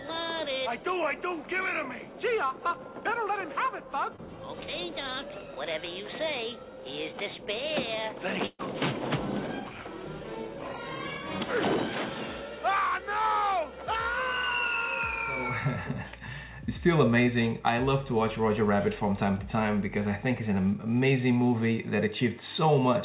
want it. I do, I do. Give it to me. Gee, uh, uh better let him have it, Bugs. Okay, Doc. Whatever you say, here's the spare. Thank you. ah, no! Ah! it's still amazing. I love to watch Roger Rabbit from time to time because I think it's an amazing movie that achieved so much.